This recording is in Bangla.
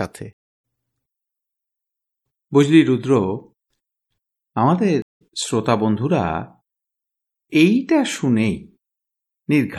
সাথে বুঝলি রুদ্র আমাদের শ্রোতা বন্ধুরা এইটা শুনেই নির্ঘাত